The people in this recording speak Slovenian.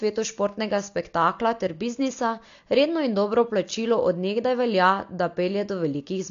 svetu športnega spektakla ter biznisa redno in dobro plačilo od nekdaj velja, da pelje do velikih